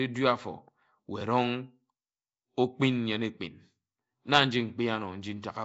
edu afo weh erong okpin nyen ekpin na nji mkpi ano nji ntāk